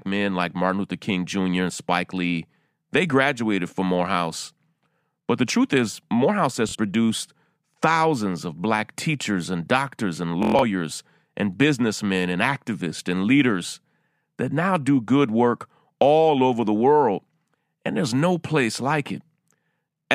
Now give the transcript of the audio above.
men like Martin Luther King Jr. and Spike Lee, they graduated from Morehouse. But the truth is, Morehouse has produced thousands of black teachers and doctors and lawyers and businessmen and activists and leaders that now do good work all over the world. And there's no place like it.